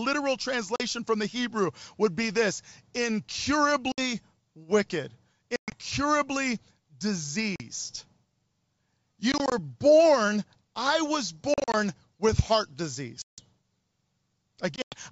literal translation from the Hebrew would be this incurably wicked, incurably diseased. You were born, I was born with heart disease. Again,